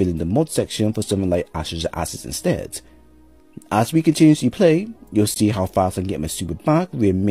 in the mod section for something like Ashes Assets instead. As we continue to play, you'll see how fast I can get my super back with melee